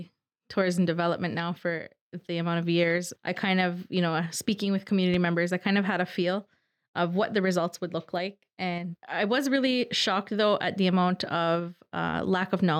tourism development now for the amount of years, I kind of, you know, speaking with community members, I kind of had a feel of what the results would look like. And I was really shocked, though, at the amount of uh, lack of